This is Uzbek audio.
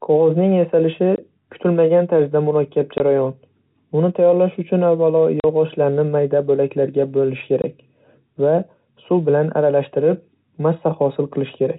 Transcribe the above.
Qog‘ozning yasalishi kutilmagan tarzda murakkab jarayon. Uni tayyorlash uchun avvalo yog'ochlar mayda bo‘laklarga bo‘lish kerak va suv bilan aralashtirib, massa hosil qilish kerak.